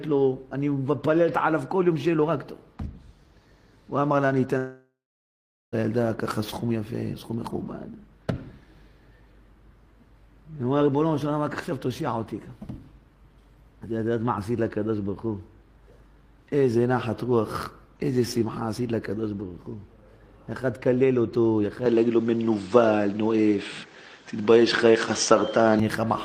לו, אני מפללת עליו כל יום שיהיה לו רק טוב. הוא אמר לה, אני אתן לילדה, ככה סכום יפה, סכום מכובד. היא אמרה, ריבונו של עולם, רק עכשיו תושיע אותי. את יודעת מה עשית לקדוש ברוך הוא? איזה נחת רוח, איזה שמחה עשית לקדוש ברוך הוא. אחד קלל אותו, יכל להגיד לו מנוול, נואף, תתבייש לך, איך הסרטן, איך